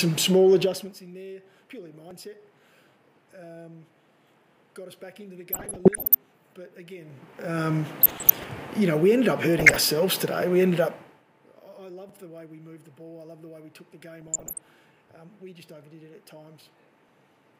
some small adjustments in there, purely mindset. Um, got us back into the game a little, but again, um, you know, we ended up hurting ourselves today. We ended up. I love the way we moved the ball. I love the way we took the game on. Um, we just overdid it at times.